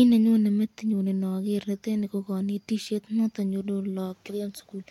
nenyone metinyun inoger nitoni ko kanetisyet noto nenyuru lagokyok eng sukul,